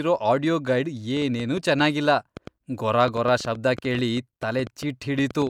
Audio guide ಏನೇನೂ ಚೆನಾಗಿಲ್ಲ, ಗೊರಗೊರ ಶಬ್ದ ಕೇಳಿ ತಲೆಚಿಟ್ಟ್ ಹಿಡೀತು.